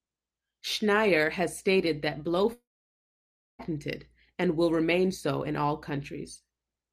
Schneier has stated that, Blowfish unpatented, and will remain so in all countries.